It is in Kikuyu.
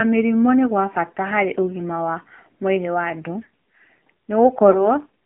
mĩrimũ nĩ gwa bata harĩ ũgima wa mwĩrĩ wa andũ. Nĩ gũkorwo